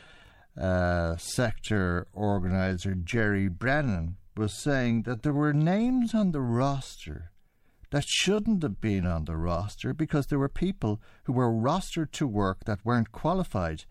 uh, sector organizer Jerry Brennan was saying that there were names on the roster that shouldn't have been on the roster because there were people who were rostered to work that weren't qualified